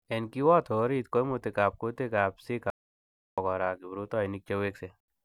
En kiwoto orit, Koimutikab kutikab Zika obokora kipruotinik chewekse.